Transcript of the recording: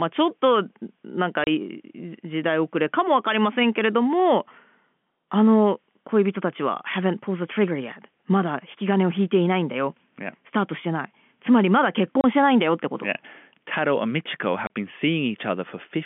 まあちょっとなんか時代遅れかもわかりませんけれども、あの恋人たちは haven't pulled the trigger yet まだ引き金を引いていないんだよ。Yeah. スタートしてない。つまりまだ結婚してないんだよってこと。Yeah. Taro and Michiko have been seeing each other for